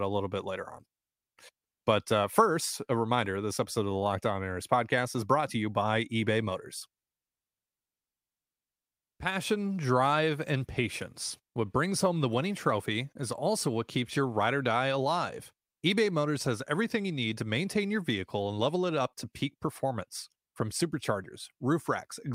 a little bit later on. But uh, first, a reminder this episode of the Lockdown Airs podcast is brought to you by eBay Motors. Passion, drive, and patience. What brings home the winning trophy is also what keeps your ride or die alive. eBay Motors has everything you need to maintain your vehicle and level it up to peak performance from superchargers, roof racks,